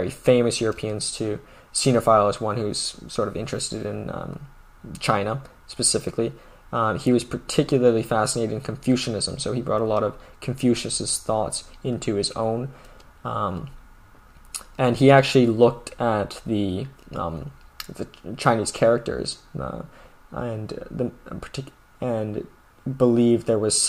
famous Europeans, to Xenophile is one who's sort of interested in um, China specifically. Um, he was particularly fascinated in Confucianism, so he brought a lot of Confucius's thoughts into his own. Um, and he actually looked at the um, the Chinese characters uh, and the and believed there was